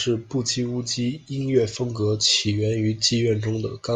是“布基乌基”音乐风格起源于妓院中的钢